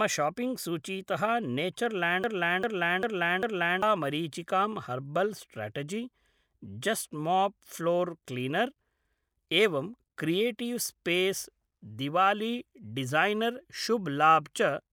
shopping सूचीतः Nature land मरीचिकां Herbal Strategy Just Mop floor cleaner एवं Creative Space Diwali designer Shubh Labh च